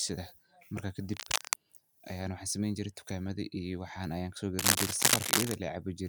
marka kadib aya waxan sameeyni jire tagamada iyo waxan ayan kaso gaadani, safarka ayada len caabi jire,